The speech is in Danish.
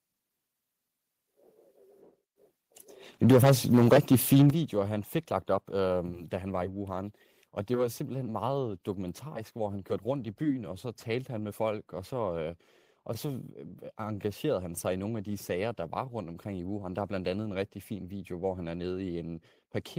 Det var faktisk nogle rigtig fine videoer, han fik lagt op, øh, da han var i Wuhan. Og det var simpelthen meget dokumentarisk, hvor han kørte rundt i byen, og så talte han med folk, og så øh, og så øh, engagerede han sig i nogle af de sager, der var rundt omkring i Wuhan. Der er blandt andet en rigtig fin video, hvor han er nede i en